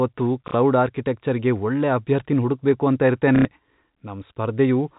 ಯಾವಾತ್ತು cloud architecture ಗೆ ಒಳ್ಳೆ ಅಭ್ಯರ್ಥಿನ್ ಹುಡುಕ್ ಬೇಕು ಅಂತ ಇರ್ತೇನೆ. ನಮ್ ಸ್ಪರ್ಧೆಯು